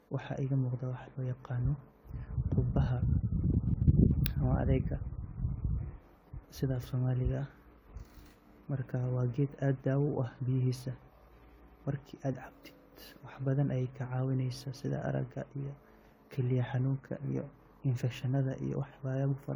waxa iga muqdo wax lo ya qano qubaha oo adeega sidha somaliga marka waa geed aad daawa uha biyhisa marka aa cabtid waax badhan aye ka cawineysa sidhaa araaga iyo kiliya xanunka iyo Infection iyo wax faara